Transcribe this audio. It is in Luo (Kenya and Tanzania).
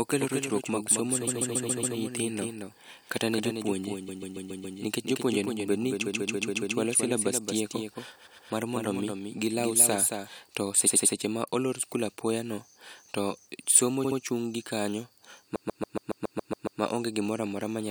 Okelo rochruok mag somo ne nyithindo kata ne jopuonje nikech jopuonje onego obed ni chualo syllabus tieko, mar mondo omi gilaw sa, to seche ma olor skul apoya no, to somo chung' gi kanyo, ma onge gimoro amora ma